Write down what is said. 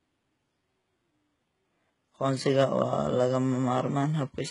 Aqoonsigu waa lagama maarmaan habka